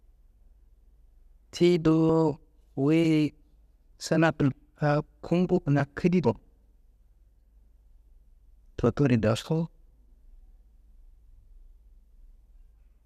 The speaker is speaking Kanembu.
Tiyi dowo wuyi salatulti a kumbu kina kilidwa ndotiriyi dawusku,